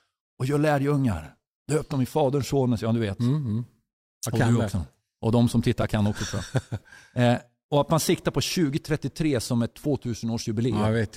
och gör lärjungar. Döp dem i Faderns, Sonens, ja du vet. Mm, mm. och kan du också. Det. Och de som tittar kan också tror jag. Eh, och att man siktar på 2033 som ett 2000-årsjubileum. Ja, jag vet